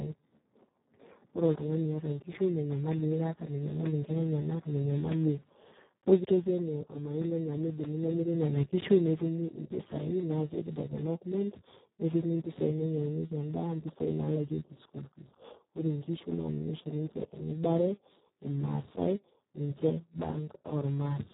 ore oltungani oota inkishu menyamalu aikata ninye , netumi impisai nalakieki sukuul, ore inkishu naa niche oshi egidare ilmaasai niche bank oo ilmasai.